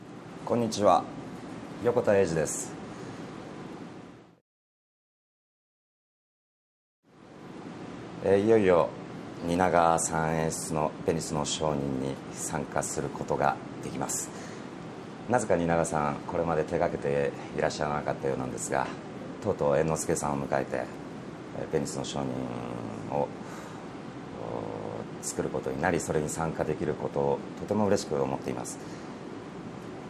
こんにちは横田英二ですえいよいよ蜷川さん演出の「ペニスの証人」に参加することができますなぜか蜷川さんこれまで手掛けていらっしゃらなかったようなんですがとうとう猿之助さんを迎えて「ペニスの証人を作ることになりそれに参加できることをとても嬉しく思っています